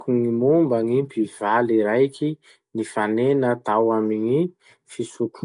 gny momba gny mpivaly raiky nifanena tao amy gny fisotroa